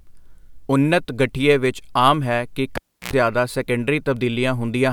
ਉੱਨਤ ਗਠੀਏ ਵਿੱਚ ਆਮ ਹੈ ਕਿ ਜ਼ਿਆਦਾ ਸੈਕੰਡਰੀ ਤਬਦੀਲੀਆਂ ਹੁੰਦੀਆਂ